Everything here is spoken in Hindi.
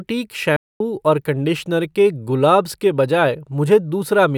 बायोटीक शैम्पू और कंडीशनर के ग़ुलाब्ज़ के बजाय मुझे दूसरा